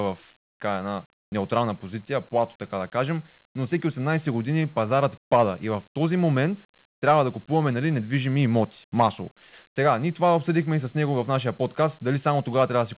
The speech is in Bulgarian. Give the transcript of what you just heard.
в така една неутрална позиция, плато така да кажем, но всеки 18 години пазарът пада и в този момент трябва да купуваме нали, недвижими имоти масово. Сега, ние това обсъдихме и с него в нашия подкаст, дали само тогава трябва да се